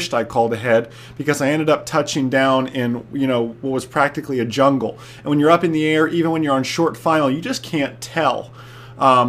I called ahead because I ended up touching down in, you know, what was practically a jungle. And when you're up in the air, even when you're on short final, you just can't tell um,